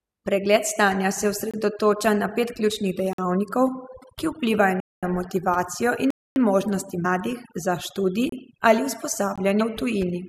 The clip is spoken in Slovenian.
Pregled stanja se osredotoča na pet ključnih dejavnikov, ki vplivajo na motivacijo in možnosti mladih za študij ali usposabljanje v tujini.